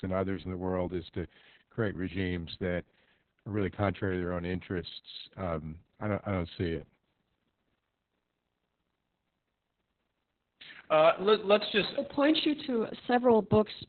and others in the world is to create regimes that are really contrary to their own interests, um, I don't, I don't see it. Uh, let, us just. I'll point you to several books